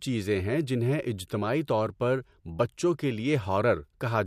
چیزیں ہیں جنہیں اجتماعی طور پر 'بچوں کے لئے ہارر' کہا